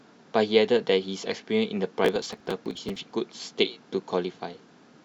but he added that his experience in the private sector puts him in good stead to qualify